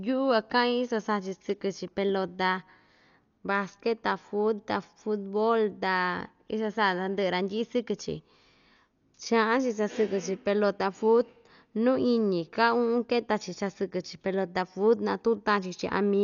Yu'u kuaka'in iso sa'a‑chi sɨkɨ‑chi pelota baske ta fut ta futbol ta iso sa'a tandɨ'ɨ randyi'i sɨkɨ‑chi cha'an‑chi chasɨkɨ‑chi pelota fut nu iñi ka u'un keta‑chi chasɨkɨ‑chi pelota fut natu'un ta'a‑chi chi'in